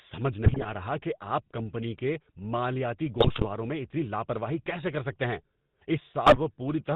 سمجھ نہیں آ رہا کہ آپ کمپنی کے مالیاتی گوشواروں میں اتنی لاپروائی کیسے کر سکتے ہیں۔ اس سال وہ پوری طرح